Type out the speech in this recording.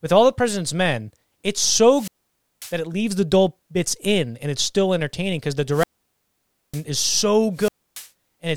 With all the President's Men, it's so that it leaves the dull bits in and it's still entertaining because the is so and